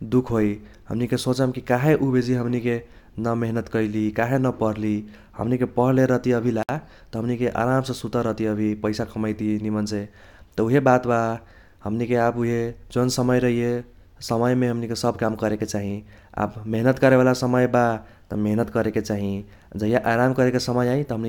दुख होइ। हमनीके सोचम कि काहे ऊबेजी हमनीके न मिहीनेत कैली काहे न पढ़्ली, हमनीके पढ लेल रहती अभिला त हमनीके आरामसे सुतल रहति अभी, पैसा कमैति निमनसे त उइहे बात बा हमनीके आब उइहे जौन समयमे रहैये उ समयमे हमननिके सब काम करेके चाही। आब मिहीनेत कारेवाला समय बा त मिहीनेत करेके चाही, आ जाहिया आराम करेके समय आइ त हमनीके